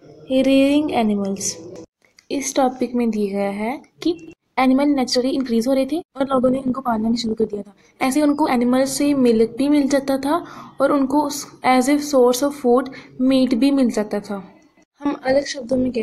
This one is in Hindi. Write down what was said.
रेयरिंग एनिमल्स इस टॉपिक में दिया गया है कि एनिमल नेचुरली इंक्रीज़ हो रहे थे और लोगों ने उनको पालना भी शुरू कर दिया था ऐसे उनको एनिमल से मिल्क भी मिल जाता था और उनको as a source of food meat भी मिल जाता था हम अलग शब्दों में कह